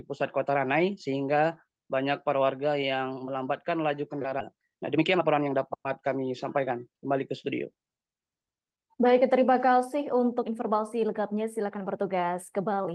pusat kota Ranai sehingga banyak para warga yang melambatkan laju kendaraannya Adila. Nah, demikian laporan yang dapat kami sampaikan. Kembali ke studio. Baik, terima kasih untuk informasi lengkapnya. Silakan bertugas kembali.